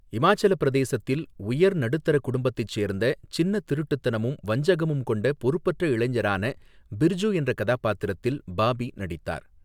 இமாச்சலப் பிரதேசத்தில் உயர் நடுத்தர குடும்பத்தைச் சேர்ந்த, சின்ன திருட்டுத்தனமும் வஞ்சகமும் கொண்ட பொறுப்பற்ற இளைஞரான பிர்ஜு என்ற கதாபாத்திரத்தில் பாபி நடித்தார்.